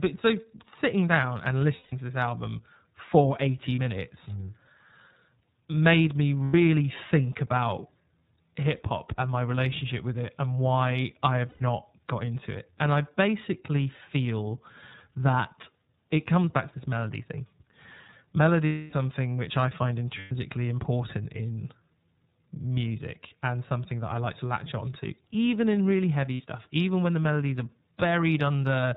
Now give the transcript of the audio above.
But so sitting down and listening to this album for eighty minutes mm. made me really think about hip hop and my relationship with it and why I have not got into it. And I basically feel that it comes back to this melody thing. Melodies something which I find intrinsically important in music and something that I like to latch on to, even in really heavy stuff, even when the melodies are buried under